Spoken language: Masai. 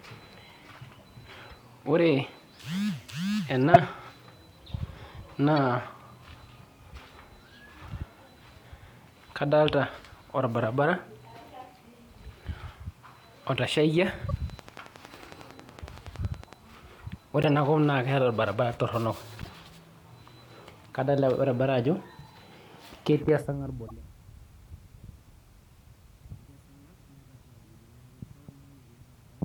Ore ena na kadolta orbaribara otashakia ore enakop na keeta orbaribara toronok oleng adolta ajo ketii esarngab oleng